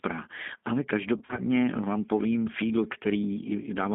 kapra. Ale každopádně vám povím fígl, který dávám